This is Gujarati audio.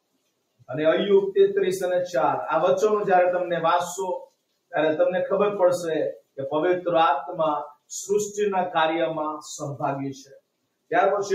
અને અયુબ તેત્રીસ અને ચાર આ વચનો જ્યારે તમને વાંચશો ત્યારે તમને ખબર પડશે કે પવિત્ર આત્મા સૃષ્ટિના કાર્યમાં સહભાગી છે ત્યાર પછી